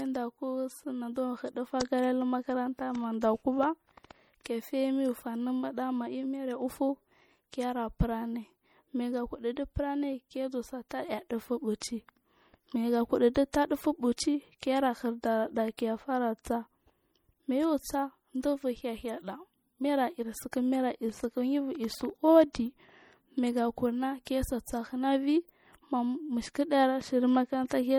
akusina dabur hir dufugari lu makaranta ga kuba kefe umi ufu anu muda ma imir a ufu kera franin mayaka udu di furani kele tar ar dufu ɓichi mayakudu dutaah duffuh ɓichi kele hir daraɗa kefara saa mayibur saa dabur haida mai la dil siku maila dil siku yibur isu udi mayaga kunna kesasahina ivi miskirɗa ar asibu makaranta